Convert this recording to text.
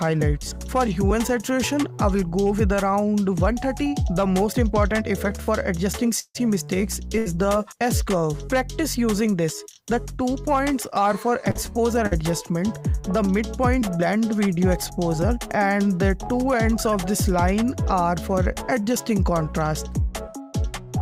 highlights. For and saturation, I will go with around 130. The most important effect for adjusting CC mistakes is the S-curve. Practice using this. The two points are for exposure adjustment, the midpoint blend video exposure and the two ends of this line are for adjusting contrast.